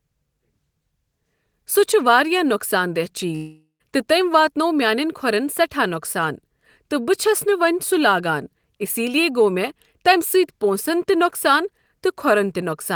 سُہ چھُ واریاہ نۄقصان دِہ چیٖز تہٕ تٔمۍ واتنوو میانٮ۪ن کھوٚرن سٮ۪ٹھاہ نۄقصان تہٕ بہٕ چھس نہٕ وۄنۍ سُہ لاگان اسلیے گوٚو مےٚ تمِہ سۭتۍ پونسن تہِ نۄقصان تہٕ کھۄرن تہِ نۄقصان۔